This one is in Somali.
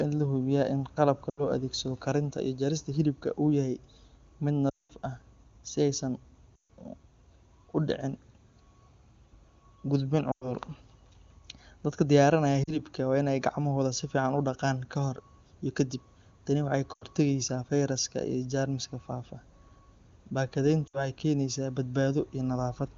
in la hubiyo in qalabka loo adeegsado karinta iyo jarista hilibka uu yahay mid ah si aysan u dhicin is gudbin Dadka diyaarinaya hilibka waa in ay gacmahooda si fiican u dhaqaan ka hor iyo kadib. Tani waxay ka hortagaysaa feyraska iyo jeermiska faafa. Bakadeyntu waxay keenaysaa badbaado iyo nadaafad.